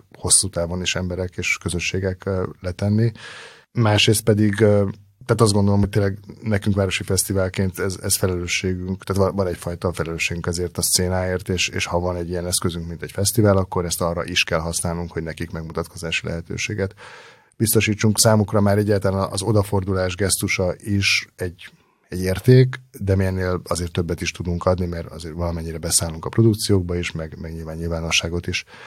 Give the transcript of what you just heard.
hosszú távon is emberek és közösségek letenni. Másrészt pedig tehát azt gondolom, hogy tényleg nekünk városi fesztiválként ez, ez felelősségünk, tehát van, van egyfajta felelősségünk ezért a szcénáért, és, és ha van egy ilyen eszközünk, mint egy fesztivál, akkor ezt arra is kell használnunk, hogy nekik megmutatkozási lehetőséget biztosítsunk. Számukra már egyáltalán az odafordulás gesztusa is egy egy érték, de mi ennél azért többet is tudunk adni, mert azért valamennyire beszállunk a produkciókba is, meg, meg nyilván nyilvánosságot is